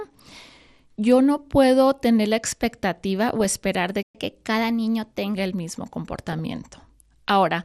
yo no puedo tener la expectativa o esperar de que cada niño tenga el mismo comportamiento. Ahora,